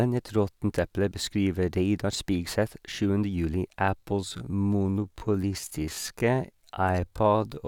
«Et råttent eple» beskriver Reidar Spigseth 7. juli Apples monopolistiske iPod-